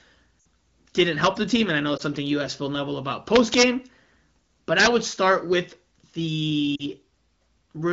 didn't help the team. And I know it's something U.S. Phil Neville about post game. But I would start with the